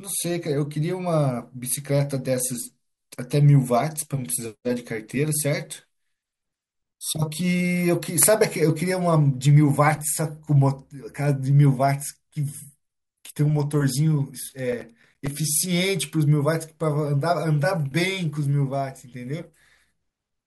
não sei, cara. Eu queria uma bicicleta dessas até mil watts para não precisar de carteira, certo? Só que eu que sabe que eu queria uma de mil watts, só que com mo- aquela de mil watts que, que tem um motorzinho é, eficiente para os mil watts para andar andar bem com os mil watts, entendeu?